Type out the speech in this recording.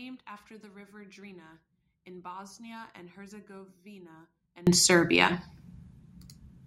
named after the river Drina in Bosnia and Herzegovina and Serbia.